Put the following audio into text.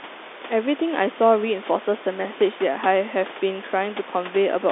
everything I saw reinforces the message I have been trying to convey about